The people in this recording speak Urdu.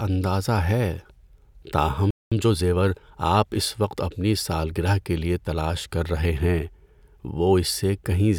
اندازہ ہے، تاہم جو زیور آپ اس وقت اپنی سالگرہ کے لیے تلاش کر رہے ہیں وہ اس سے کہیں